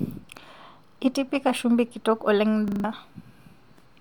Itipika shumbi kitok oleng ndaa